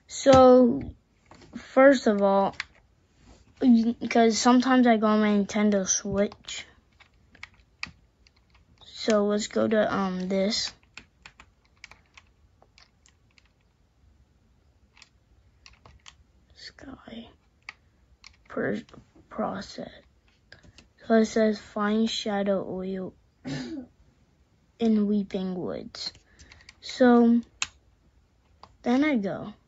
So, first of all, because sometimes I go on my Nintendo Switch. So let's go to um this. Skye per process. So it says find shadow oil in Weeping Woods. So then I go.